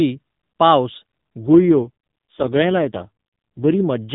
पावस, गुळयो, सगळें लायतां. बरी मज्जा